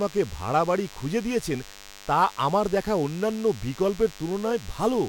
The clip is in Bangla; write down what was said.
আমাকে ভাড়া বাড়ি খুঁজে দিয়েছেন, তা আমার দেখা অন্যান্য বিকল্পের তুলনায় ভাল।